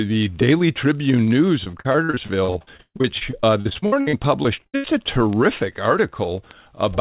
the Daily Tribune News of Cartersville, which uh, this morning published just a terrific article about